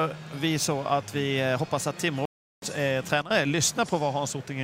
vi så att vi eh, hoppas att Timrås eh, tränare lyssnar på vad Hans Ottinger